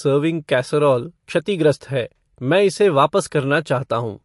Serving casserole क्षतिग्रस्त है, मैं इसे वापस करना चाहता हूँ।